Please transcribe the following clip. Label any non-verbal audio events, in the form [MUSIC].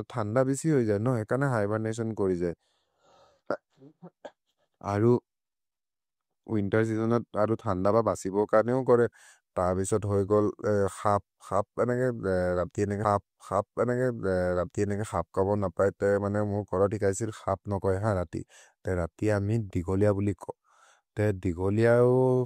थन्द बिसि होजे, नो हेकने हिबेर्नतिओन् कोरिजे। [HESITATION] अरु विन्तेर् जिजोन अरु थन्द ब बसिबु होकने हो कोरे, त अबिसोद् होएकोल् खप्, खप् अनेक, रप्ति एनेके खप् कबोन् न पए, ते मने मो गोर दिकैसिल् खप् न कोहे, ह रति। ते रति अमिन् दिगोलिअ [HESITATION] बुलिको। ते दिगोलिअ हो,